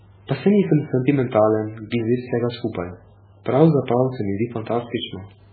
Pa saj nisem sentimentalen glede vsega skupaj, pravzaprav se mi zdi fantastično.